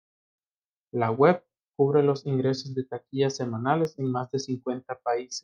La web cubre los ingresos de taquilla semanales en más de cincuenta países.